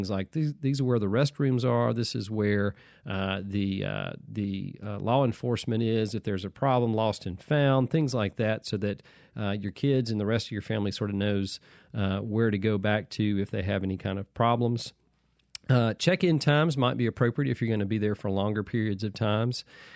like these. These are where the restrooms are. This is where uh, the uh, the uh, law enforcement is. If there's a problem, lost and found, things like that, so that uh, your kids and the rest of your family sort of knows uh, where to go back to if they have any kind of problems. Uh, check-in times might be appropriate if you're going to be there for longer periods of times,